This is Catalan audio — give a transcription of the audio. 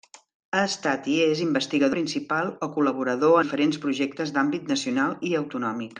Ha estat i és investigador principal o col·laborador diferents projectes d'àmbit nacional i autonòmic.